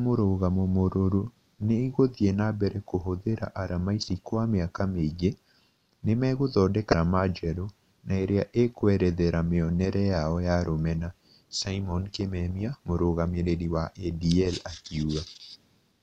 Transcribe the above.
mũrũgamo mũrũrũ nĩiguthie na mbere kũhũthira arama ici kwa mĩaka mĩingi, nĩmegũthodeka arama njerũ, na irĩa ikũerethera mĩonere yao ya rũmena" Simon Kimemia, mũrũgamĩrĩri wa ADL akiuga